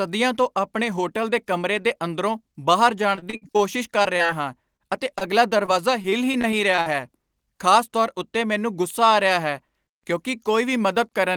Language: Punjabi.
ਸਦੀਆਂ ਤੋਂ ਆਪਣੇ ਹੋਟਲ ਦੇ ਕਮਰੇ ਦੇ ਅੰਦਰੋਂ ਬਾਹਰ ਜਾਣ ਦੀ ਕੋਸ਼ਿਸ਼ ਕਰ ਰਿਹਾ ਹਾਂ, ਅਤੇ ਅਗਲਾ ਦਰਵਾਜ਼ਾ ਹਿਲ ਹੀ ਨਹੀਂ ਰਿਹਾ ਹੈ! ਖ਼ਾਸ ਤੌਰ ਉੱਤੇ ਮੈਨੂੰ ਗੁੱਸਾ ਆ ਰਿਹਾ ਹੈ, ਕਿਉਂਕਿ ਕੋਈ ਵੀ ਮਦਦ ਕਰਨ